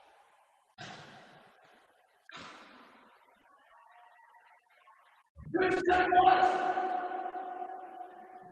Just at once.